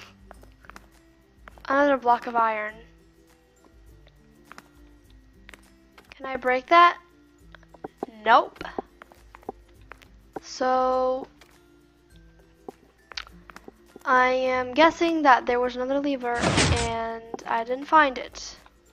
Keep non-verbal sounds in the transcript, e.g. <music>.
<laughs> Another block of iron. Can I break that? Nope. So, I am guessing that there was another lever and I didn't find it.